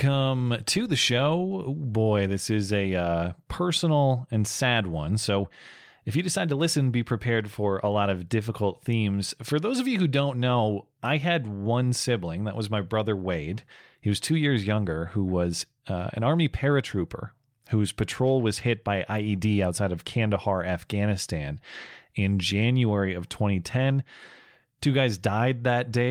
welcome to the show. Oh boy, this is a uh, personal and sad one. So, if you decide to listen, be prepared for a lot of difficult themes. For those of you who don't know, I had one sibling. That was my brother Wade. He was two years younger, who was uh, an army paratrooper whose patrol was hit by IED outside of Kandahar, Afghanistan in January of 2010. Two guys died that day.